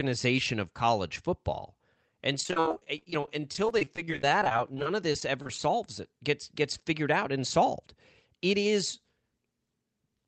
organization of college football. And so, eh, you know, until they figure that out, none of this ever solves it, gets gets figured out and solved. It is